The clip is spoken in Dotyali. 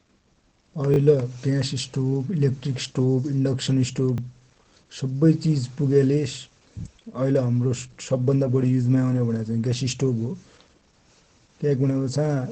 ऐल gas stove, electric stove, induction stove सबै चिज पुज्याले ऐल हमरो सबै बडी युज माइ आउन्या भनेको ग्यास स्टोभ हो। क्याकि भनेपछा